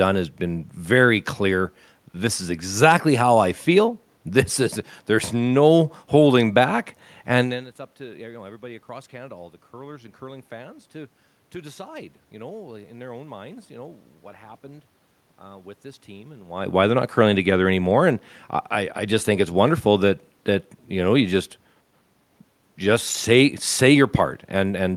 done. Has been very clear. This is exactly how I feel. This is there's no holding back, and then it's up to you know everybody across Canada, all the curlers and curling fans, to to decide, you know, in their own minds, you know, what happened uh, with this team and why why they're not curling together anymore. And I, I just think it's wonderful that that you know you just just say say your part. And and